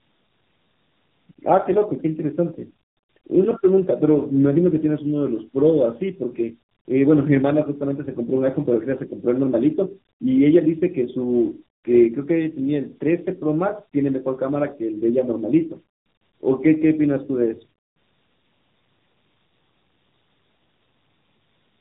Ah, qué loco, qué interesante. Una pregunta, pero me imagino que tienes uno de los Pro así, porque, eh, bueno, mi hermana justamente se compró un iPhone, pero ella se compró el normalito, y ella dice que su, que creo que tenía el 13 Pro Max, tiene mejor cámara que el de ella normalito. ¿O qué, qué opinas tú de eso?